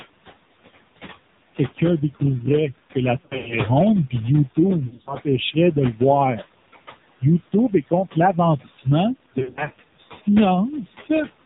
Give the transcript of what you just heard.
quelqu'un découvrait que la Terre est ronde, puis YouTube vous empêcherait de le voir. YouTube est contre l'avancement de la science